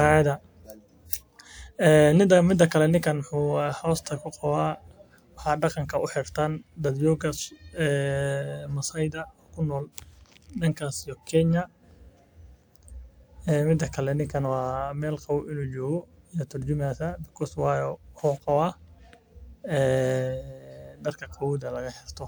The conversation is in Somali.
hoos ku qabaa waxaa xirtaan dadka masaayda wuxuu qabaa darka qabowga laga xirto.